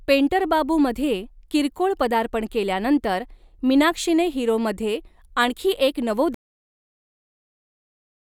painter Babu मध्ये किरकोळ पदार्पण केल्यानंतर मीनाक्षीने हीरोमध्ये आणखी एक नवोदित